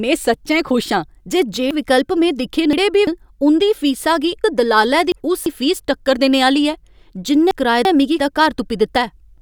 में सच्चैं खुश आं जे जेह्ड़े बी विकल्प में दिक्खे न उं'दी फीसा गी उस दलालै दी फीस टक्कर देने आह्‌ली ऐ जि'न्नै मिगी कराए दा घर तुप्पी दित्ता ऐ।